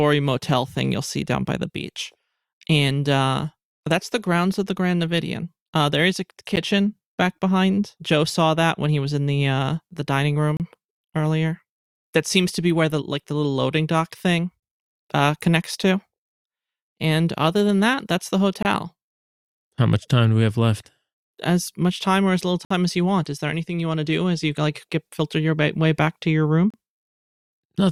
motel thing you'll see down by the beach, and uh, that's the grounds of the Grand Navidian. Uh, there is a kitchen back behind. Joe saw that when he was in the uh, the dining room earlier. That seems to be where the like the little loading dock thing uh, connects to. And other than that, that's the hotel. How much time do we have left? As much time or as little time as you want. Is there anything you want to do as you like get filter your way back to your room?